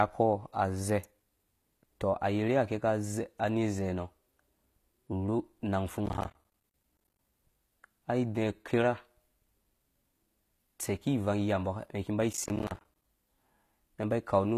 kɔ aizɛ, utɔ, ayerhe ha aka ani izɛ hanɔ unang upfung ha ai deã kera uteki ivang iyi h umɛn iki imba isĩm nga. umɛn imba ikau nu